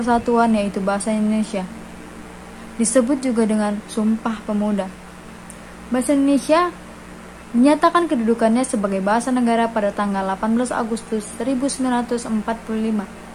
persatuan yaitu bahasa Indonesia. Disebut juga dengan Sumpah Pemuda. Bahasa Indonesia menyatakan kedudukannya sebagai bahasa negara pada tanggal 18 Agustus 1945